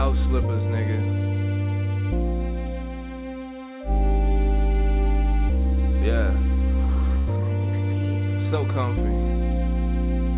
house slippers, nigga. Yeah. So comfy.